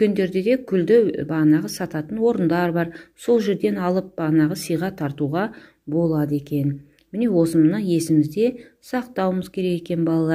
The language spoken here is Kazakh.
дүкендерде де күлді э, бағанағы сататын орындар бар сол жерден алып бағанағы сыйға тартуға болады екен міне осыны есімізде сақтауымыз керек екен балалар